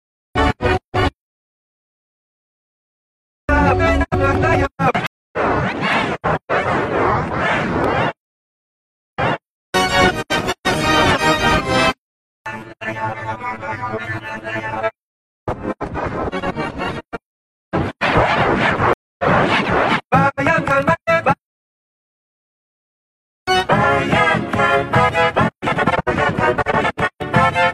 Thank you.